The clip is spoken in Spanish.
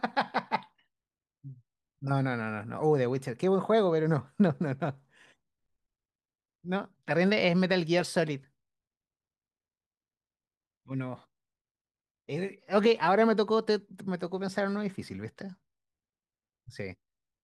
No, no, no, no, no. Uh, The Witcher. Qué buen juego, pero no, no, no, no. No, te rinde, es Metal Gear Solid. Uno. Eh, ok, ahora me tocó, te- me tocó pensar en uno difícil, ¿viste? Sí,